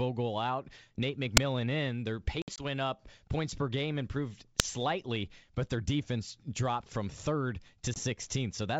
Vogel out, Nate McMillan in. Their pace went up, points per game improved slightly, but their defense dropped from third to 16th. So that's